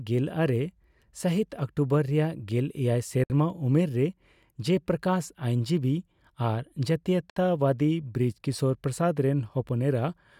ᱜᱮᱞ ᱟᱨᱮ ᱥᱟᱹᱦᱤᱛ ᱚᱠᱴᱳᱵᱚᱨ ᱨᱮᱭᱟᱜ ᱜᱮᱞ ᱮᱭᱟᱭ ᱥᱮᱨᱢᱟ ᱩᱢᱮᱨ ᱨᱮ, ᱡᱚᱭᱯᱨᱚᱠᱟᱥ ᱟᱭᱤᱱᱡᱤᱵᱤ ᱟᱨ ᱡᱟᱹᱛᱤᱭᱚᱛᱟᱵᱟᱫᱤ ᱵᱨᱤᱡᱽ ᱠᱤᱥᱳᱨ ᱯᱨᱚᱥᱟᱫ ᱨᱮᱱ ᱦᱚᱯᱚᱱᱮᱨᱟ